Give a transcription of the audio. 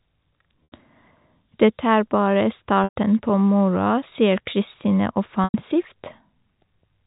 - Dette er bare starten på moroa, sier Kristine offensivt.